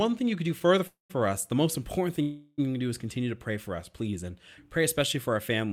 one thing you could do further for us, the most important thing you can do is continue to pray for us, please, and pray especially for our families,